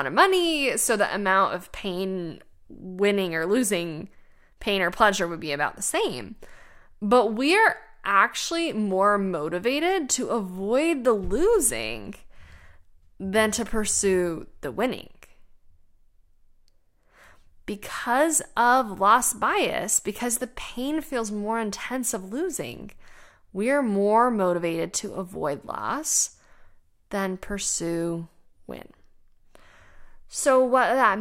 of money. So the amount of pain, winning or losing, pain or pleasure would be about the same. But we're actually more motivated to avoid the losing than to pursue the winning. Because of loss bias, because the pain feels more intense of losing, we are more motivated to avoid loss than pursue win. So, what that